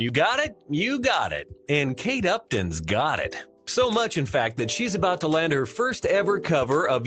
you got it, you got it. And Kate Upton's got it. So much, in fact, that she's about to land her first ever cover of